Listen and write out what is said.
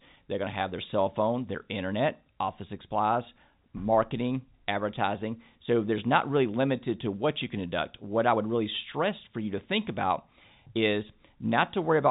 They're going to have their cell phone, their internet, office supplies, marketing, advertising. So there's not really limited to what you can deduct. What I would really stress for you to think about is not to worry about